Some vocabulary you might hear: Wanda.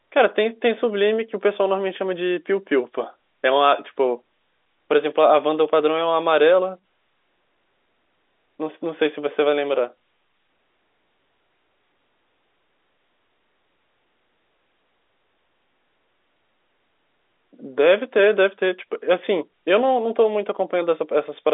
Cara, tem, tem sublime que o pessoal normalmente chama de piu-piu, pô. É uma, tipo, por exemplo, a Wanda o padrão é uma amarela. Não, não sei se você vai lembrar. Deve ter, deve ter. Tipo, assim, eu não, não tô muito acompanhando essa, essas paradas